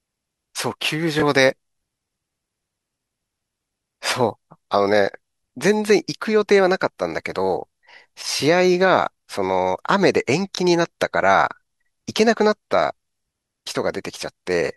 そう、球場で。そう、あのね、全然行く予定はなかったんだけど、試合が、その、雨で延期になったから、行けなくなった人が出てきちゃって、